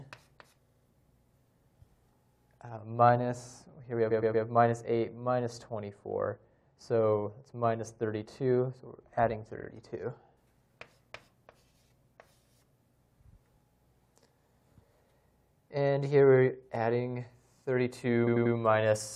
Uh, minus, here we have minus 8 minus 24, so it's minus 32, so we're adding 32. And here we're adding 32 minus,